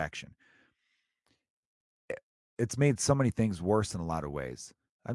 distraction? It's made so many things worse in a lot of ways. I'm